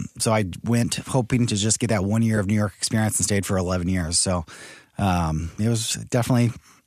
so I went hoping to just get that one year of New York experience and stayed for eleven years. So um, it was definitely